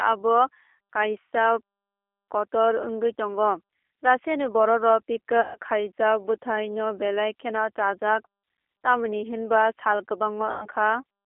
abo kaisa kotor wngwi tongo. Russia ni borok rok pickle khaijak bwthai no belai kheno chajak tamni hwnba sal kwbangma wngkha.